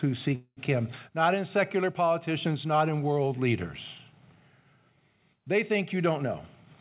who seek him, not in secular politicians, not in world leaders. They think you don't know,